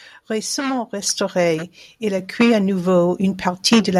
Récemment restauré, il accueille à nouveau une partie de